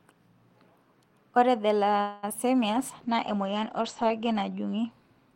ore Thalassemias na emoyian osarge najungi.